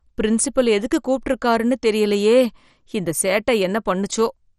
Principal எதுக்கு கூப்பிட்டு இருக்காருன்னு தெரியலையே இந்த சேட்ட என்ன பண்ணுச்சோ?